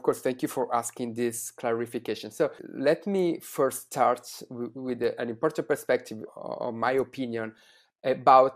course. Thank you for asking this clarification. So, let me first start with an important perspective on my opinion about